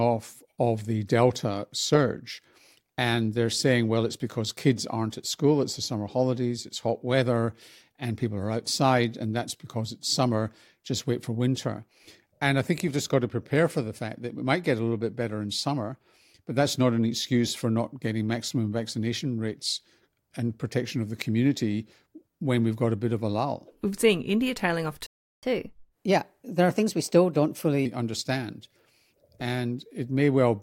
off of the Delta surge. And they're saying, well, it's because kids aren't at school, it's the summer holidays, it's hot weather, and people are outside, and that's because it's summer, just wait for winter. And I think you've just got to prepare for the fact that we might get a little bit better in summer, but that's not an excuse for not getting maximum vaccination rates and protection of the community when we've got a bit of a lull. We've seen India tailing off too. Yeah, there are things we still don't fully understand. And it may well